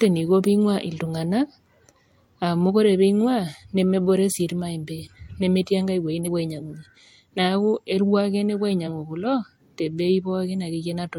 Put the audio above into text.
eniko peing'ua iltung'anak amu kore peing'ua nemebore sii irmaembe metii enkae wueji nepuo ainyiang'unyie niaku eru ake nepuo ainyiang'u kulo te bei akeyie pookin